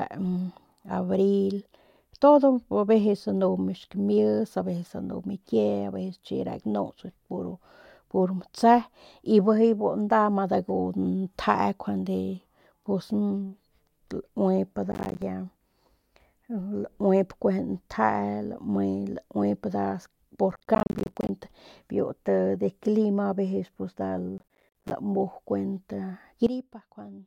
abril todo aveces anu xkamis pues aveces anu mikie aveces chi re ganu pur matse y bijiy bu nda ma dagu ntjee njuande lauep nda ya lauep kueje ntjee lauep por cambio kuent de clima aveces nda lamu kuent gripa kuent